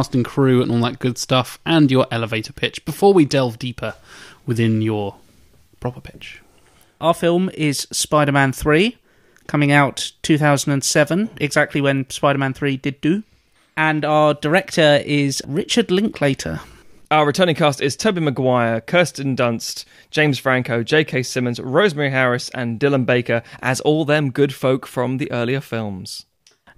and crew, and all that good stuff, and your elevator pitch before we delve deeper within your proper pitch? Our film is Spider Man 3, coming out 2007, exactly when Spider Man 3 did do. And our director is Richard Linklater. Our returning cast is Tobey Maguire, Kirsten Dunst, James Franco, J.K. Simmons, Rosemary Harris, and Dylan Baker as all them good folk from the earlier films.